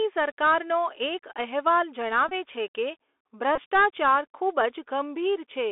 સરકારનો એક અહેવાલ જણાવે છે કે ભ્રષ્ટાચાર ખૂબ જ ગંભીર છે.